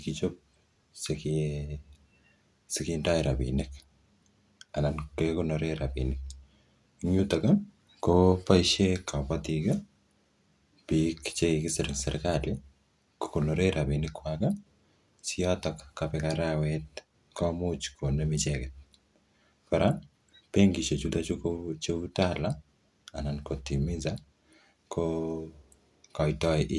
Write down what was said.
kikichop sike-sikendoi rabinik, anan kekonor rabinik. Eng yutok, koboisie kabatik biik che kikisir eng serikali, kokonore rabinik kwak, si yotok kabek arawet, komuch konem icheket. Kora benkishek chutochu kou cheu TALA anan ko Timiza, ko koitoi